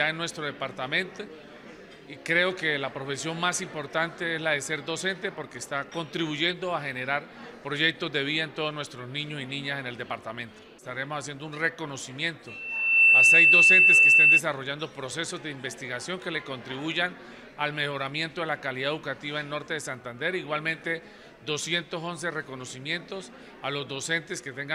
en nuestro departamento. Y creo que la profesión más importante es la de ser docente porque está contribuyendo a generar proyectos de vida en todos nuestros niños y niñas en el departamento. Estaremos haciendo un reconocimiento a seis docentes que estén desarrollando procesos de investigación que le contribuyan al mejoramiento de la calidad educativa en Norte de Santander. Igualmente, 211 reconocimientos a los docentes que tengan